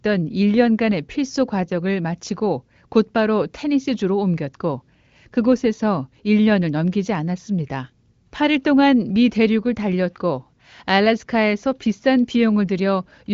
1년간의 필수 과정을 마치고 곧바로 테니스주로 옮겼고 그곳에서 1년을 넘기지 않았습니다. 8일 동안 미 대륙을 달렸고 알래스카에서 비싼 비용을 들여